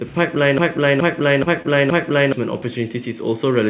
the pipeline investment opportunities is also